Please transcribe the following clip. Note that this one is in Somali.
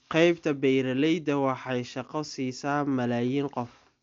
Qaybta beeralayda waxay shaqo siisaa malaayiin qof.